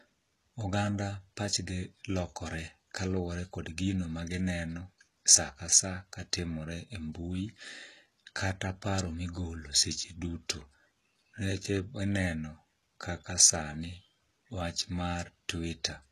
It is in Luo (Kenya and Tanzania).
oganda pachgi lokore kaluwore kod gino magineno sa ka sa katimore e mbui kata paro migolo seche duto nikeche ineno kaka sani wach mar twitter